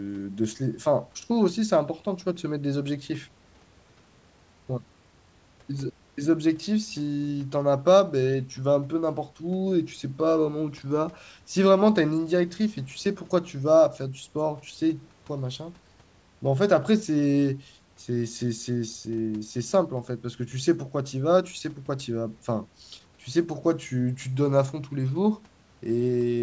de se. les- Enfin, je trouve aussi c'est important, tu vois, de se mettre des objectifs. Les les objectifs, si t'en as pas, ben, tu vas un peu n'importe où et tu sais pas vraiment où tu vas. Si vraiment tu as une ligne directrice et tu sais pourquoi tu vas faire du sport, tu sais pourquoi machin, ben, en fait, après, c'est c'est c'est- c'est- c'est- c'est simple, en fait, parce que tu sais pourquoi tu vas, tu sais pourquoi tu vas, enfin, tu sais pourquoi tu, tu te donnes à fond tous les jours. Et